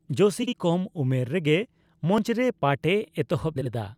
ᱡᱳᱥᱤ ᱠᱚᱢ ᱩᱢᱮᱨ ᱨᱮᱜᱮ ᱢᱚᱧᱪᱚ ᱨᱮ ᱯᱟᱴᱷ ᱮ ᱮᱛᱚᱦᱚᱵ ᱞᱮᱫᱟ ᱾